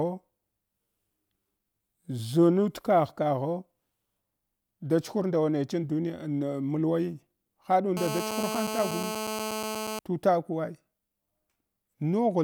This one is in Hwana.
ʒunu t’ kagh kagho da chuhur ndawa nechen dunya na mulwayi haɗunda da chuhur hang tagwu tutak wavai noghl